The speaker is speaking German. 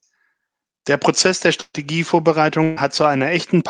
Der Prozess der Strategievorbereitung hat zu einer echten